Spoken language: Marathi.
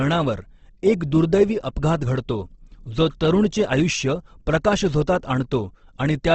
वळणावर एक दुर्दैवी अपघात घडतो, जो तरूणचे आयुष्य प्रकाशझोतात आणतो आणि